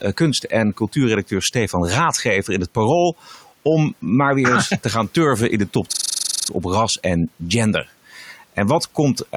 eh, kunst- en cultuurredacteur Stefan Raadgever in het Parool om maar weer eens te gaan turven in de top op ras en gender. En wat komt